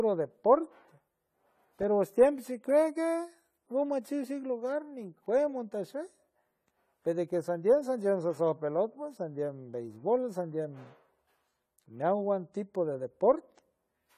puro deporte, pero osh tiem shikuey kiej guma chijk shik lugar ni juera montey shey pedeque sandies sandies so- sofpelot sandiem beisbol, sandiem meawan tipo de deporte